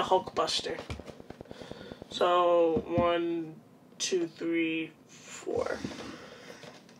Hulkbuster. So one, two, three, four.